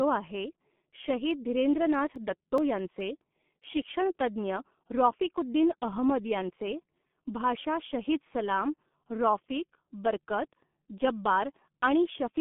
आहे, शहीद धीरेंद्रनाथ दत्तो यांचे, शिक्षणतज्ञ रॉफिकुद्दिन अहमद यांचे, भाषा शहीद सलाम, रॉफिक, बरकत, जब्बार आणि शफ़िऊर